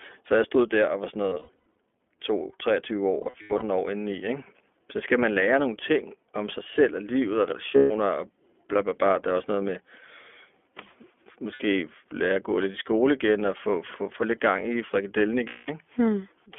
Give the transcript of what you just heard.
Så jeg stod der og var sådan noget 2, 23 år og 14 år indeni, ikke? Så skal man lære nogle ting om sig selv og livet og relationer og bla bla bla. Der er også noget med måske lære at gå lidt i skole igen og få, få, få lidt gang i frikadellen igen, ikke? Hmm.